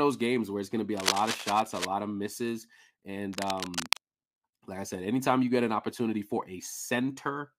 those games where it's going to be a lot of shots, a lot of misses. And um, like I said, anytime you get an opportunity for a center,